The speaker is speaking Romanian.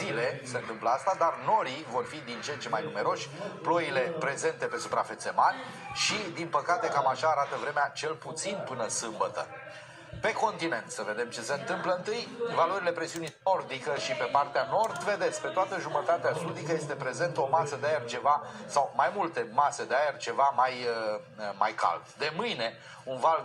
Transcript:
zile se întâmplă asta, dar norii vor fi din ce în ce mai numeroși, ploile prezente pe suprafețe mari și, din păcate, cam așa arată vremea cel puțin până sâmbătă pe continent să vedem ce se întâmplă. Întâi, valorile presiunii nordică și pe partea nord, vedeți, pe toată jumătatea sudică este prezent o masă de aer ceva, sau mai multe mase de aer ceva mai, uh, uh, mai cald. De mâine, un val de